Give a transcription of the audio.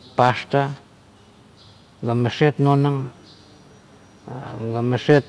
pasta ga maset nonang ga maset